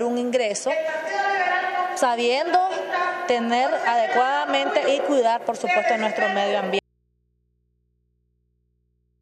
un ingreso sabiendo tener adecuadamente y cuidar por supuesto nuestro medio ambiente. el